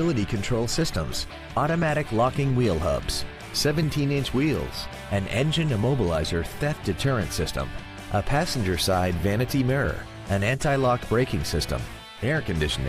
stability control systems, automatic locking wheel hubs, 17-inch wheels, an engine immobilizer theft deterrent system, a passenger side vanity mirror, an anti-lock braking system, air conditioning,